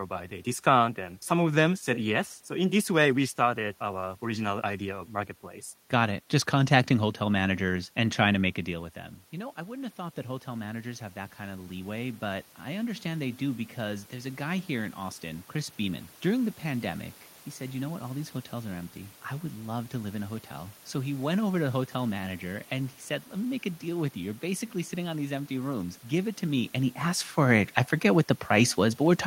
provide a discount? And some of them said yes. So in this way, we started our original idea of marketplace. Got it. Just contacting hotel managers and trying to make a deal with them. You know, I wouldn't have thought that hotel managers have that kind of leeway, but I understand they do because there's a guy here in Austin, Chris Beeman. During the pandemic, he said, You know what? All these hotels are empty. I would love to live in a hotel. So he went over to the hotel manager and he said, Let me make a deal with you. You're basically sitting on these empty rooms. Give it to me. And he asked for it. I forget what the price was, but we're